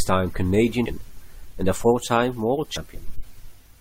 six-time Canadian champion and a four-time World Champion.